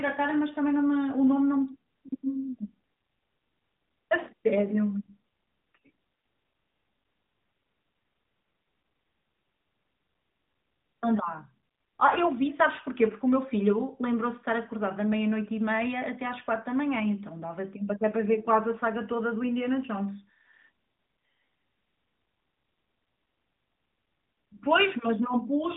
a cara, mas também não me- o nome não me. A sério, não dá. Ah, eu vi, sabes porquê? Porque o meu filho lembrou-se de estar acordado da meia-noite e meia até às quatro da manhã, então dava tempo até para ver quase a saga toda do Indiana Jones. Pois, mas não pus